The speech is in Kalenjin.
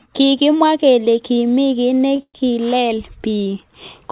Kikimwa kele kimi ki nekikilech bik